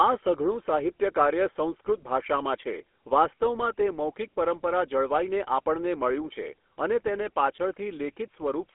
આ સઘળું સાહિત્યકાર્ય સંસ્કૃત ભાષામાં છે વાસ્તવમાં તે મૌખિક પરંપરા જળવાઈને આપણને મળ્યું છે અને તેને પાછળથી લેખિત સ્વરૂપ